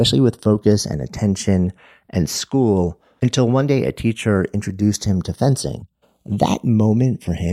with focus and attention and school, until one day a teacher introduced him to fencing. That moment for